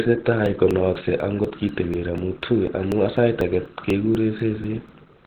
Tesetai konaaksei akot kiteweri amu tui, amu sait age kegure ' seseet'